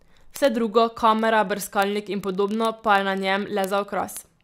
Vse drugo, kamera, brskalnik in podobno, pa je na njem le za okras.